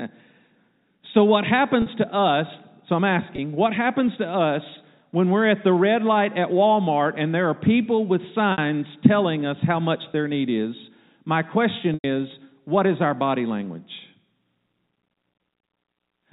so, what happens to us? So, I'm asking, what happens to us when we're at the red light at Walmart and there are people with signs telling us how much their need is? My question is, what is our body language?